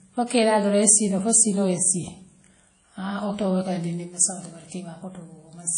foo kee laa doroŋ yee siinoo fo siinoo yee sii hann woo to wool kaye dindiŋ meseenŋoo de bare keebaa kotoo woo man